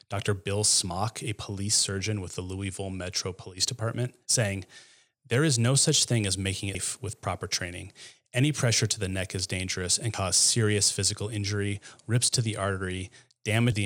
Dr. Bill Smock, a police surgeon with the Louisville Metro Police Department, saying, There is no such thing as making it safe with proper training. Any pressure to the neck is dangerous and cause serious physical injury, rips to the artery, damage the